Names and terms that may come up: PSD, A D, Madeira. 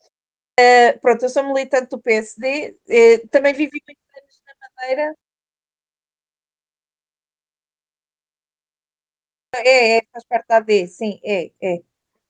eh, pronto, eu sou militante do PSD, eh, também vivi em Madeira, é, é, é, faz parte da A D sim, é, é.